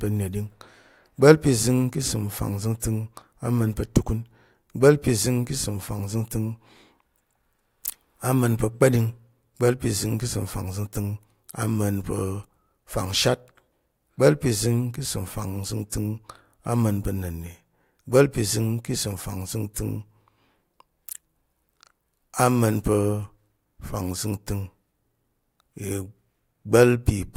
pa̱ neɗing, igba̱l pi zəng ki isəm fangzəngtəng ama̱n pa̱ tukun, igba̱l pi zəng ki isəm fangzəngtəng ama̱n pa̱ kpa̱ɗing, igba̱l pi zəng ki isəm fangzəngtəng ama̱n pa̱ fangshat, igba̱l pi zəng ki isəm fangzəngtəng ama̱n pa̱ na̱nne, igba̱l pi zəng ki isəm fangzəngtəng ama̱n pa̱ fangzəngtəng, igba̱l pi